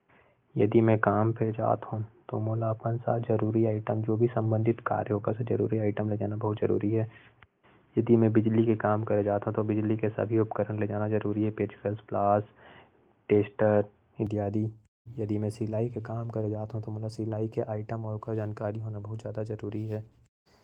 यदि में काम पे जात हो तो मैं ओकर से सम्बंधित सारा समान ले जाहु। जैसे मैं बिजली के काम करे जात हो तो। पलाश पेचकस टेस्टर इत्यादि समान ले जाहु। और मैं सिलाई के काम करे बर जात हो तो। मौके सिलाई कर आइटम होना बहुत जरूरी है।